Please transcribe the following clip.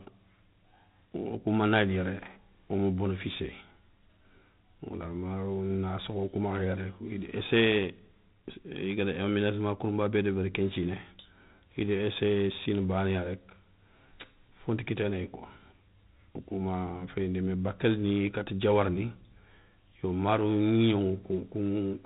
wokoumanaéli yéré woma bonoficié. Wala maro na sokho kou makha yéré, ida essayé igada aménagement kourounba bé débéri ké nthiné, i da essayé siné bané ya rek fonta kiténéye kouwa. Wo kouma féyindi mais bakél ni kati diawara ni yo maro gnigno ŋa kouŋa kou